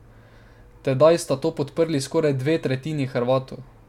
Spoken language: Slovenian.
Tedaj sta to podprli skoraj dve tretjini Hrvatov.